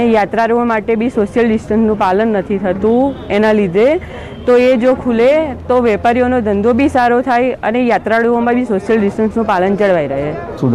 યાત્રાળુઓ માટે બી સોશિયલ ડિસ્ટન્સનું પાલન નથી થતું એના લીધે તો એ જો ખુલે તો વેપારીઓનો ધંધો બી સારો થાય અને યાત્રાળુઓમાં બી સોશિયલ ડિસ્ટન્સનું પાલન જળવાઈ રહે